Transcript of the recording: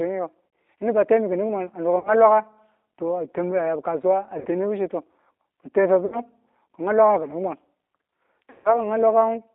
tini yo yini ba temi ki̱ni̱mumwan a no ki̱ ngau lwaka to a yabu kasuwa a tanebuchi to n te ba funu ki yinu ngau lwaka kin mufwan ngu ki ngau lwakan ngu nan